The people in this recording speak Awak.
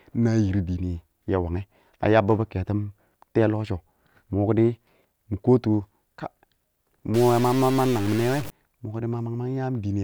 ɪng na dini yɛ wa ɪng a yabbʊbɔ kɛtɔn tɛɛ lɔ shɔ, mɔ ki dɪ mɪ kɔtʊ mɔ ma ya ma nang mɪnɛ wɛ, mɔ kidi ma mang-mang yaam dɪn